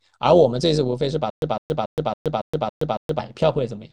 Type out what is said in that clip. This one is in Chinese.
而我们这次无非是把彩票会怎么样？